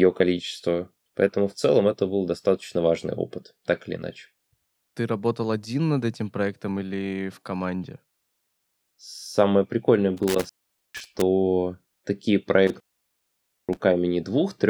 ее количеству. Поэтому в целом это был достаточно важный опыт, так или иначе. Ты работал один над этим проектом или в команде? Самое прикольное что такие проекты руками не двух-трех